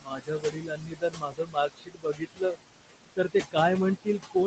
माझ्या वडिलांनी जर माझं मार्क शीट बघितलं तर ते काय म्हणतील कोण